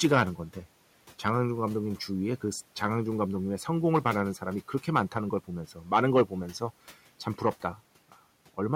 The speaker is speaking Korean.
않은 건데 장항준 감독님 주위에 그 장항준 감독님의 성공을 바라는 사람이 그렇게 많다는 걸 보면서 많은 걸 보면서 참 부럽다. 아, 얼마나